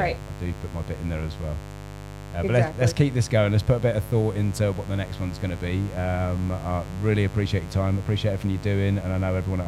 right. I do put my bit in there as well. Uh, but exactly. let's, let's, keep this going. Let's put a bit of thought into what the next one's going to be. Um, I really appreciate your time. Appreciate everything you're doing, and I know everyone at